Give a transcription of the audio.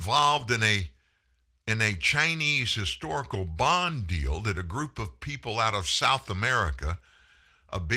involved in a in a Chinese historical bond deal that a group of people out of South America, a big